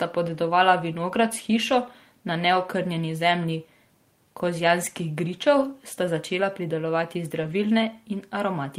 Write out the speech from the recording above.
podedovala vinograd s hišo na neokrnjeni zemlji kozjanskih gričev, sta začela pridelovati zdravilne in aromatične